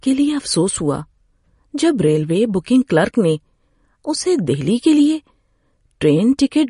کے لیے افسوس ہوا جب ریلوے بکنگ کلرک نے اسے دہلی کے لیے ٹرین ٹکٹ